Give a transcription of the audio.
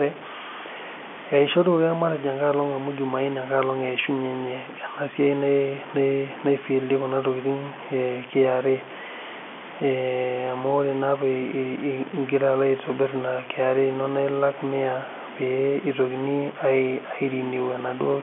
eishoruaki matejo jumaaine amu ninye eishunye enatoki naifiki kra amu ore ingira aitobir ina kra na ilak mia pintokimi